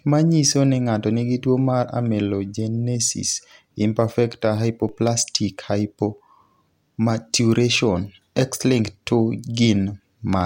manyiso ni ng'ato nigi tuwo mar Amelogenesis imperfecta, hypoplastic/hypomaturation, X-linked 2 gin